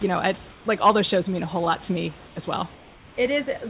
you know, it's like all those shows mean a whole lot to me as well. It is